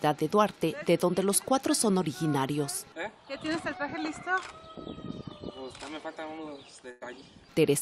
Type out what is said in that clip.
de Duarte, de donde los cuatro son originarios. ¿Eh? tienes el traje listo? Pues, unos detalles. Teresa